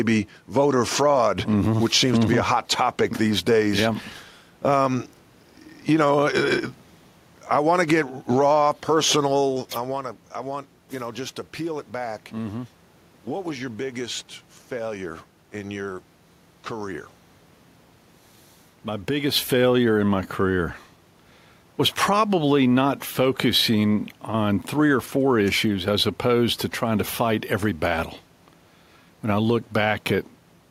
maybe voter fraud, mm-hmm. which seems mm-hmm. to be a mm-hmm. hot topic these days. Yeah. Um, you know, uh, I want to get raw, personal. I want to, I want, you know, just to peel it back. Mm-hmm what was your biggest failure in your career? My biggest failure in my career was probably not focusing on three or four issues as opposed to trying to fight every battle. When I look back at